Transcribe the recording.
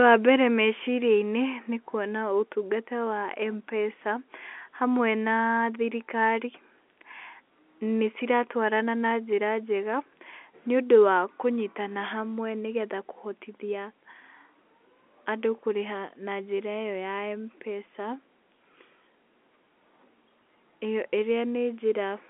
wa mbere meciria-inĩ nĩ kuona ũtungata wa Mpesa hamwe na thirikari, nĩciratwarana na njĩra njega nĩũndũ wa kũnyitana hamwe nĩgetha kũhotithia andũ kũrĩha na njira iyo ya mpesa irĩa nĩ njĩra